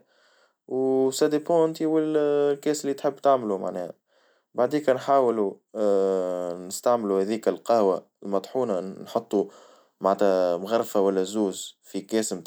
وساليبو أول كاس اللي تحب تعملو معناها بعديك نحاولو نستعملو هاذيك القهوة المطحونة نحطو معنتها مغرفة والا زوز في الكاس متاع